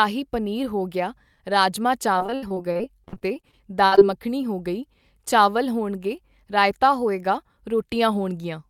ਸ਼ਾਹੀ ਪਨੀਰ ਹੋ ਗਿਆ, ਰਾਜਮਾਂਹ ਚਾਵਲ ਹੋ ਗਏ ਅਤੇ ਦਾਲ ਮੱਖਣੀ ਹੋ ਗਈ, ਚਾਵਲ ਹੋਣਗੇ, ਰਾਇਤਾ ਹੋਏਗਾ, ਰੋਟੀਆਂ ਹੋਣਗੀਆਂ।